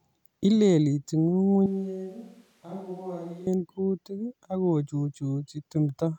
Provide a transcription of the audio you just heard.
Ileliti nyung'unyek, akoborye kuutik akochuchuchi timdo